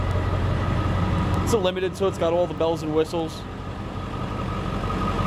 It's a limited, so it's got all the bells and whistles.